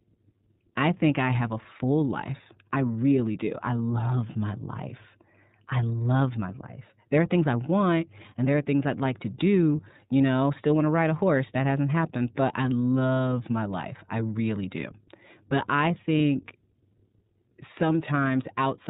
I think I have a full life. I really do. I love my life. I love my life. There are things I want and there are things I'd like to do. You know, still want to ride a horse. That hasn't happened, but I love my life. I really do. But I think sometimes outside